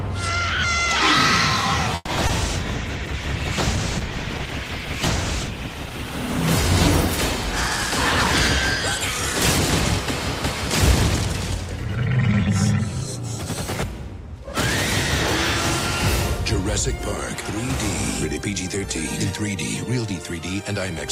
Jurassic Park 3D. Rated PG 13 in 3D, Real D 3D, and IMAX